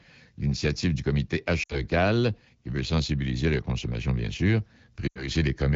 L'initiative du comité achat local, qui veut sensibiliser la consommation, bien sûr, prioriser les commerces